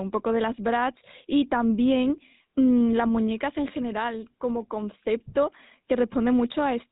un poco de las brats y también mm, las muñecas en general como concepto que responde mucho a